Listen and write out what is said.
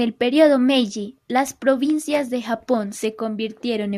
el período Meiji, las provincias de Japón se convirtieron en